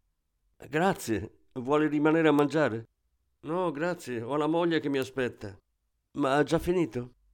Grazie, vuole rimanere a mangiare? No, grazie, ho la moglie che mi aspetta. Ma ha già finito?